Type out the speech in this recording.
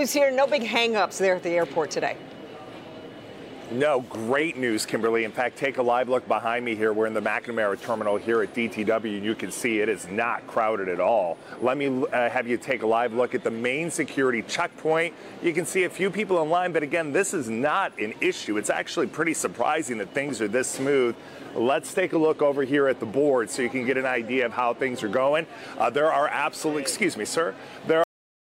here. No big hangups there at the airport today. No, great news, Kimberly. In fact, take a live look behind me here. We're in the McNamara terminal here at DTW. You can see it is not crowded at all. Let me uh, have you take a live look at the main security checkpoint. You can see a few people in line, but again, this is not an issue. It's actually pretty surprising that things are this smooth. Let's take a look over here at the board so you can get an idea of how things are going. Uh, there are absolutely, excuse me, sir, there